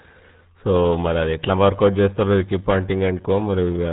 so మరి అది ఎట్లా వర్కౌట్ చేస్తారో రికీ పాంటింగ్ అనుకో మరి